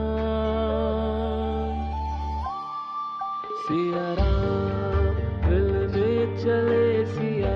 राम मिलने चले सिया